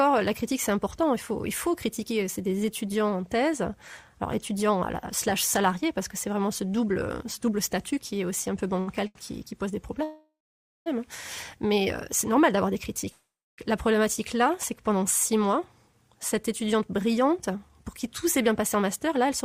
la critique c'est important, il faut, il faut critiquer, c'est des étudiants en thèse alors étudiant slash salarié, parce que c'est vraiment ce double, ce double statut qui est aussi un peu bancal qui, pose des problèmes. Mais euh, c'est normal d'avoir des critiques. La problématique là, c'est que pendant six mois, cette étudiante brillante, pour qui tout s'est bien passé en master, là, elle se,